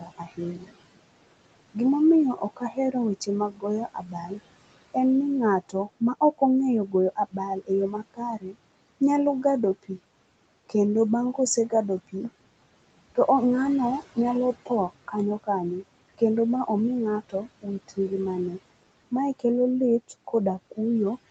ahinya. Gima omiyo ok ahero weche mag goyo abal en ni ngato maok ongeyo goyo abal e yoo makare nyalo gado pii kendo bang ka osegado tpii o ngano nyalo tho kanyo kanyo kendo ma omii ngato wit ngimane. Mae kelo lit koda kuyo